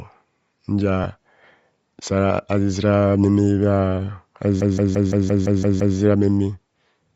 nzia sazizira ameme bhaa azizira ameme